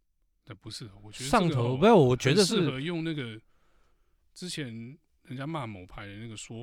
那不是，我觉得上头没有，我觉得是用那个之前人家骂某派的那个说